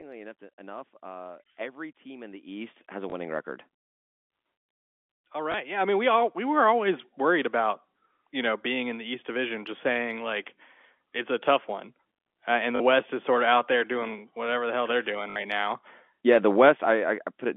enough, enough uh, every team in the East has a winning record. All right. Yeah. I mean, we all we were always worried about you know being in the East Division. Just saying, like, it's a tough one, uh, and the West is sort of out there doing whatever the hell they're doing right now. Yeah, the West. I I put it